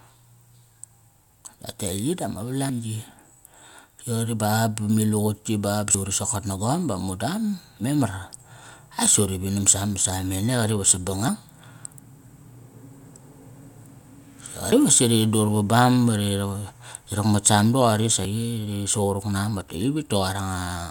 tote yi dama valam yi. I qari ba bami laqut yi ba basi uri sokot na gom ba mudam, memar. A si uri vinam sam da samene qari va sabangang si qari va si ri dur vabam ba ri rak, ri rakmat sam doqori saqi ri squruk nam. Rote yivit ti qoir ang